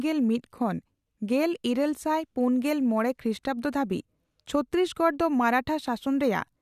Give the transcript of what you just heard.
ᱢᱤᱛ ᱠᱷᱚᱱ ᱜᱮᱞᱤᱨᱟᱹᱞ ᱥᱟᱭ ᱯᱩᱱᱜᱮᱞ ᱢᱚᱲᱮ ᱠᱷᱨᱤᱥᱴᱟᱵᱫᱚ ᱫᱷᱟᱹᱵᱤᱡ ᱪᱷᱚᱛᱛᱤᱥᱜᱚᱲ ᱫᱚ ᱢᱟᱨᱟᱴᱷᱟ ᱥᱟᱥᱚᱱ ᱨᱮᱭᱟᱜ